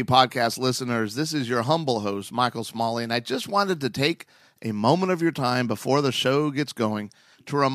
podcast listeners, this is your humble host, Michael Smalley, and I just wanted to take a moment of your time before the show gets going to